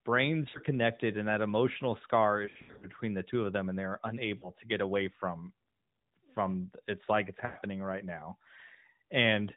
brains connected and that emotional scar is shared between the two of them and they're unable to get away from from it's like it's happening right now and